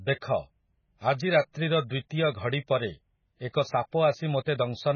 ଦେଖ, ଆଜି ରାତ୍ରିର ଦ୍ୱିତୀୟ ଘଡ଼ି ପରେ ଏକ ସାପ ଆସି ମୋତେ ଦଂଶନ